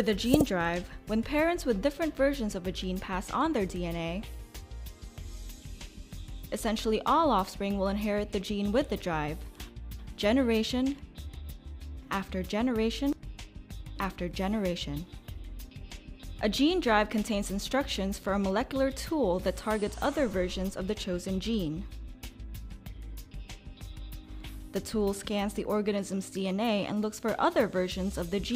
a gene drive, when parents with different versions of a gene pass on their DNA, essentially all offspring will inherit the gene with the drive, generation after generation after generation. A gene drive contains instructions for a molecular tool that targets other versions of the chosen gene. The tool scans the organism's DNA and looks for other versions of the